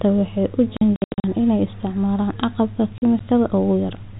waxay u janjeeraan inay isticmaalaan agab kiimikaad ugu yar.